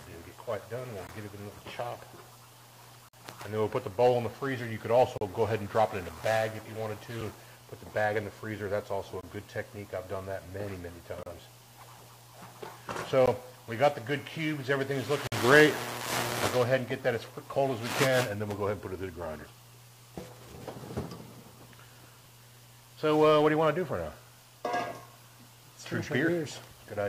Didn't get quite done. We'll give it another chop. And then we'll put the bowl in the freezer. You could also go ahead and drop it in a bag if you wanted to. Put the bag in the freezer. That's also a good technique. I've done that many, many times. So we got the good cubes. Everything's looking great. We'll go ahead and get that as cold as we can, and then we'll go ahead and put it through the grinder. So uh, what do you want to do for now? True beer. Good